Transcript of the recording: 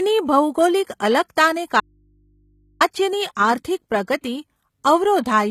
તેની ભૌગોલિક અલગતાને રાજ્યની આર્થિક પ્રગતિ અવરોધાય